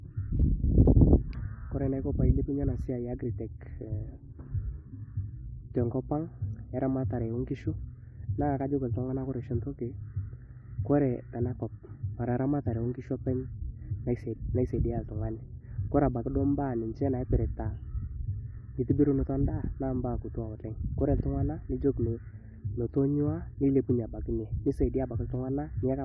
Kore enaiko pailepunye ena siai e agritech te nkopang eramatare oo inkishu, naa kajoki ltungana kore enakop mara ramatare oo inkishu openy naisaidia ltungani, kore abaki duo imbaa ninche naipirta nkitibirunoto endaa naa imbaa kutua oleng, kore iltungana nijilko metonyuaa neilepunye abaki ninye, nisaidia abaki ltungana, niyaki